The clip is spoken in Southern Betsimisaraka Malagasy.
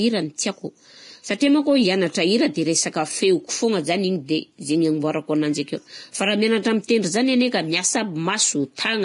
hira no tiako satria manko hianatra hira de resaka feo foana zany igny de zaigny agnamboarako ananjy akeo fa raha mianatra mitendry zany ne ka miasa aby maso, tàgnana,